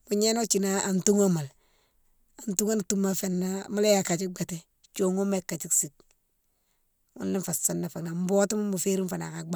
mo gnéno kine toughama lé, an toughane touma fénan mola yike akadji bété, thioghoma kandji sike, ghounné fé sounna fé nama. Botima mo férine fo nan a baghme